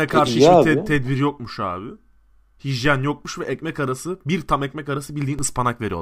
karşı Peki, hiçbir te- tedbir yokmuş abi. Hijyen yokmuş ve ekmek arası bir tam ekmek arası bildiğin ıspanak veriyorlar